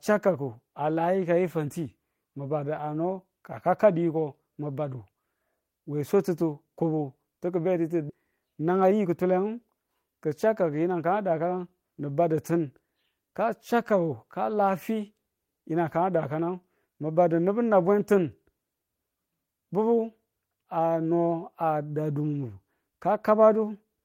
chakaku a la yikayi fanti ni̱bada a no ka kakadi yiko mi badu. we swatutu kobo ki bedu nagan yi kutulenu ki̱ chakaku yinang ka dakanang ni badutun ka chakaku ka lafi yinang ka dakanang nubu badu nubu nabwen tin nubu a no a dadum mu ka kabadu